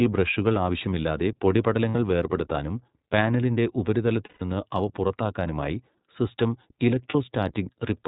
ബ്രഷുകൾ ആവശ്യമില്ലാതെ, പൊടിപടലങ്ങൾ വേർപെടുത്താനും പാനലിന്റെ ഉപരിതലത്തിൽ നിന്ന് അവ പുറത്താക്കാനുമായി സിസ്റ്റം ഇലക്ട്രോസ്റ്റാറ്റിക്